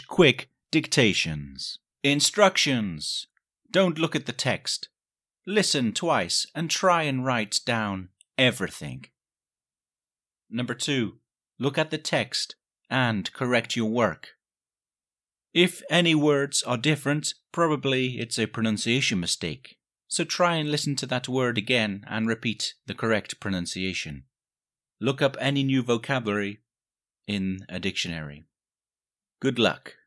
Quick Dictations. Instructions. Don't look at the text. Listen twice and try and write down everything. Number two, look at the text and correct your work. If any words are different, probably it's a pronunciation mistake. So try and listen to that word again and repeat the correct pronunciation. Look up any new vocabulary in a dictionary. Good luck.